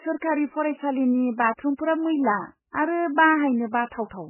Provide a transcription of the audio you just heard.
सोरखारि फरायसालिनि बाथरुमफोरा मैला आरो बाहायनो बाथावथाव।